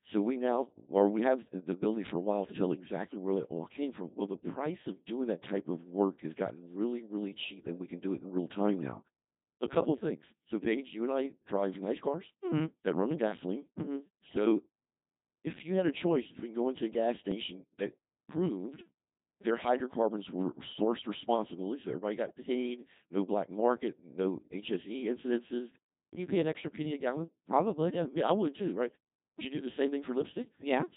So we now, or we have the ability for a while to tell exactly where that all came from. Well, the price of doing that type of work has gotten really, really cheap, and we can do it in real time now. So a couple of things. So Paige, you and I drive nice cars mm-hmm. that run on gasoline. Mm-hmm. So if you had a choice between going to a gas station that proved that their hydrocarbons were sourced responsibly. So everybody got paid, no black market, no HSE incidences. Wouldn't you pay an extra penny a gallon? Probably. Yeah, I would too, right? Would you do the same thing for lipstick? Yeah.